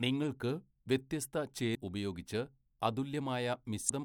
നിങ്ങൾക്ക് വ്യത്യസ്ത ചേരുവകൾ ഉപയോഗിച്ച് അതുല്യമായ മിശ്രിതം